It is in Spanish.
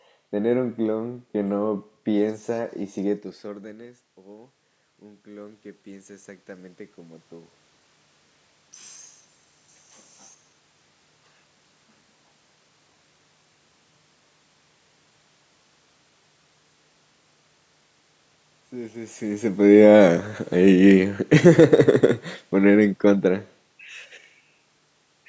¿Tener un clon que no piensa y sigue tus órdenes o un clon que piensa exactamente como tú? Sí, sí, sí, se podía ahí poner en contra.